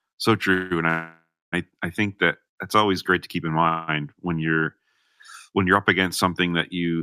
so true and i i think that that's always great to keep in mind when you're when you're up against something that you